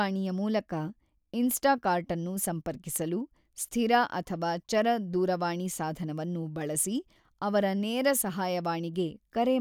ಮೂಲಕ ಇನ್ಸ್ಟಾಕಾರ್ಟನ್ನು ಸಂಪರ್ಕಿಸಲು, ಸ್ಥಿರ ಅಥವಾ ಚರ ದೂರವಾಣಿ ಸಾಧನವನ್ನು ಬಳಸಿ ಅವರ ನೇರ ಸಹಾಯವಾಣಿಗೆ ಕರೆ